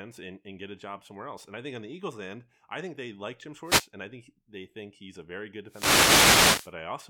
and, and get a job somewhere else. And I think on the Eagles end, I think they like Jim Schwartz and I think they think he's a very good defensive coordinator. But I